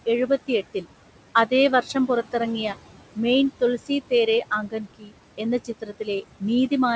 എഴുപത്തിഎട്ടില്‍, അതേ വർഷം പുറത്തിറങ്ങിയ മെയിൻ തുളസി തേരെ അംഗൻ കി എന്ന ചിത്രത്തിലെ നീതിമാനായ